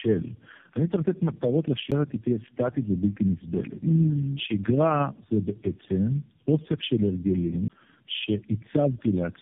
של. אני צריך לתת מטרות לשגרה אחרת היא תהיה סטטית ובלתי נסבלת. Mm. שגרה זה בעצם אוסף של הרגלים שהצבתי